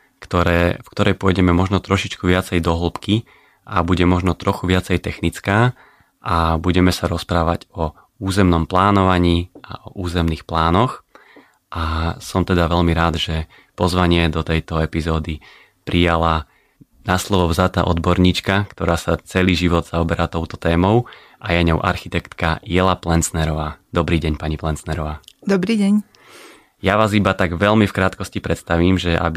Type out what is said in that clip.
ktoré, v ktorej pôjdeme možno trošičku viacej do hĺbky a bude možno trochu viacej technická a budeme sa rozprávať o územnom plánovaní a o územných plánoch a som teda veľmi rád, že pozvanie do tejto epizódy prijala na slovo vzata odborníčka, ktorá sa celý život zaoberá touto témou a je ňou architektka Jela Plencnerová. Dobrý deň, pani Plencnerová. Dobrý deň. Ja vás iba tak veľmi v krátkosti predstavím, že aby